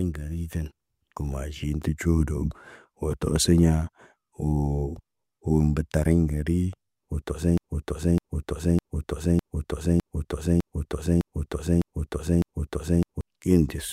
gariitine, kumajin ti cuudo, wo to oseɲa, woo, woo mbutariɲ gari. Woo tosen Kinde